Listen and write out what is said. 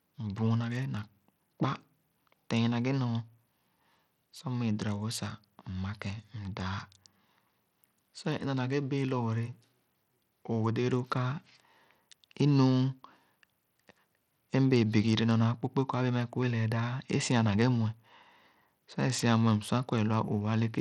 mbüün na ghe na kpa, teni-nee nɔr. Sor maa doora-wõ sah, mmaken, mdãã. Sir é ina ghe bẽẽ lɔɔre õõh déé loo kaa, inu é mbéé bigi yere nyor na akpokpe kɔr abẽẽ meh kué lee daa ã, e si-an na ghe mue, so é si-an mue, msua kɔr é lua õõh eleke,